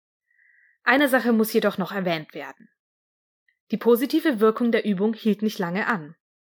Eine Sache muss jedoch noch erwähnt werden. Die positive Wirkung der Übung hielt nicht lange an.